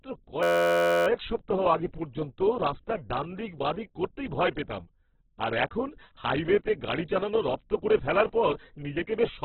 কয়েক সপ্তাহ আগে পর্যন্ত রাস্তার ডানদিক বাঁদিক করতেই ভয় পেতাম আর এখন হাইওয়েতে গাড়ি চালানো রপ্ত করে ফেলার পর নিজেকে বেশ